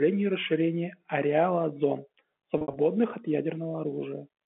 расширения ареала зон, свободных от ядерного оружия.